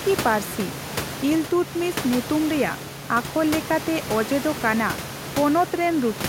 ᱯᱟᱹᱨᱥᱤ ᱤᱞᱛᱩᱫᱢᱤᱥ ᱧᱩᱛᱩᱢ ᱨᱮᱭᱟᱜ ᱟᱠᱷᱚᱨ ᱞᱮᱠᱟᱛᱮ ᱚᱡᱮ ᱫᱚ ᱠᱟᱱᱟ ᱯᱚᱱᱚᱛ ᱨᱮᱱ ᱨᱩᱠᱷᱤᱭᱟᱹ᱾